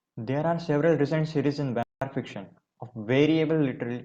There are several recent series in vampire fiction, of variable literary